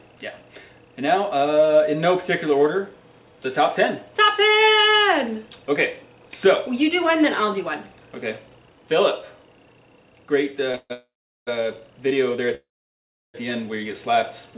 Yeah. And now, uh, in no particular order, the top 10. Top 10! Okay, so. Well, you do one, then I'll do one. Okay. Philip. Great uh, video there at the end where you get slapped